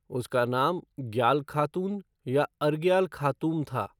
उसका नाम ग्याल खातून या अर्ग्याल खातूम था।